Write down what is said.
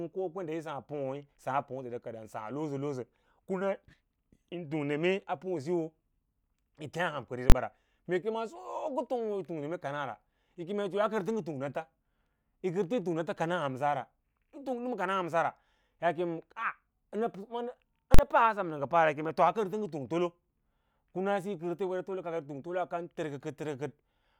kwende kí yi sǎǎ yi saã kədda yín saã kora losə losə kora yin tung neme a po’siyo yi teẽ han kwende yisə ɓara yi sokə tinggo yo kanara yi kemeta a tung nafa, yi tung nats kana hansa ra yi tung dəm kans hansara yi keme kai ənə paꞌa sam nə ngə paꞌa yi keme a kərtə ngə tung tolo, yi teng tolo akan tərkə tərkəkəd